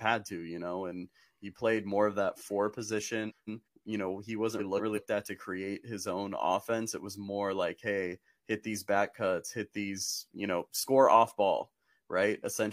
had to, you know, and he played more of that four position. You know, he wasn't really looked at to create his own offense. It was more like, hey, hit these back cuts, hit these, you know, score off ball, right?